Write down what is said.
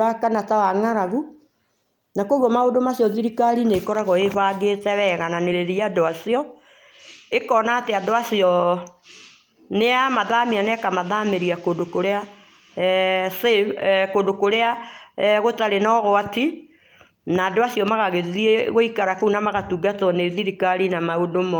kana ta wa ng'aragũ na kũogũo maũndũ ta macio thirikari nĩ ĩkoragwo ĩ bangĩte wega na nĩ ĩteithagĩrĩria andũ acio ĩkoa atĩ andũ acio nĩya mwathamia nekamathamĩria kũndũ kũria [eeh]safe[eeh]kũndũ kũrĩa eeh gũtarĩ na ũgwati na andũ acio magagĩthiĩ gũĩkara na magagĩtũngatwo nĩ thirikari maũndũ